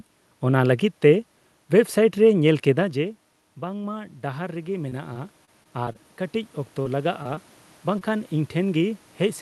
ᱚᱱᱟᱞᱟᱹᱜᱤᱫ ᱛᱮ website ᱨᱮᱧ ᱧᱮᱞ ᱠᱮᱫᱟ ᱡᱮ ᱵᱟᱝᱢᱟ ᱰᱟᱦᱟᱨ ᱨᱮᱜᱤ ᱢᱮᱱᱟᱜ ᱟ ᱟᱨ ᱠᱟᱴᱤᱪ ᱚᱠᱛᱚ ᱞᱟᱜᱟᱜᱼᱟ ᱵᱟᱝᱠᱷᱟᱡ ᱤᱧᱴᱷᱮᱡ ᱜᱤ ᱦᱮᱡ ᱥᱮᱴᱮᱨᱚᱜᱼᱟ